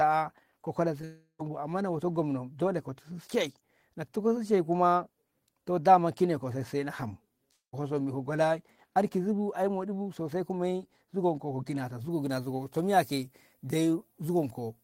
ka ka kola zoi bu amma na wo'oto gomno dole ka tishi shai na ka tiko shai kuma dole daman kine ko saina ham sommi ka gola an kizi bu an moɗi bu zugon ko ka gina te zugonko zugon ko kuma dai